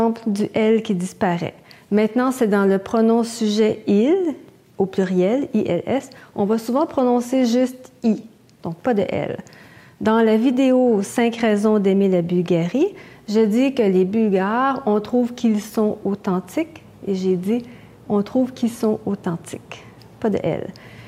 du L qui disparaît. Maintenant, c'est dans le pronom sujet il, au pluriel, ILS. On va souvent prononcer juste I, donc pas de L. Dans la vidéo 5 raisons d'aimer la Bulgarie, je dis que les Bulgares, on trouve qu'ils sont authentiques et j'ai dit on trouve qu'ils sont authentiques, pas de L.